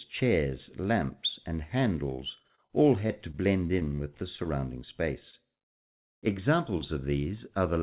chairs, lamps, and handles all had to blend in with the surrounding space. Examples of these are the